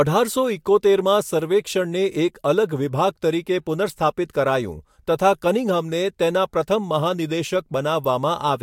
અઢારસો ઇકોતેરમાં સર્વેક્ષણને એક અલગ વિભાગ તરીકે પુનર્સ્થાપિત કરાયું તથા કનિંઘહામને તેના પ્રથમ મહાનિદેશક બનાવવામાં